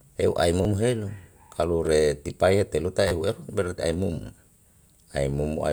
eu ae mumu helu kalu re tipai teluta ehu eru berati ae mum ai mum ai